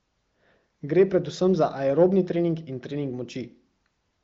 Gre predvsem za aerobni trening in trening moči.